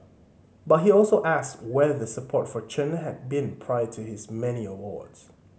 but he also asks where the support for Chen had been prior to his many awards